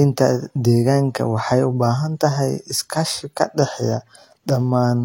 deegaanka waxay u baahan tahay iskaashi ka dhexeeya dhammaan